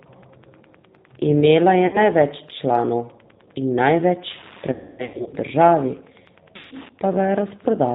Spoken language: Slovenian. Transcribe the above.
Imela je največ članov in največ premoženja v državi, pa ga je razprodala!